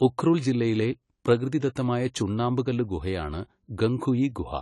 ഉഖ്രുൽ ജില്ലയിലെ പ്രകൃതിദത്തമായ ചുണ്ണാമ്പുകല്ല് ഗുഹയാണ് ഖങ്ഖുയി ഗുഹ.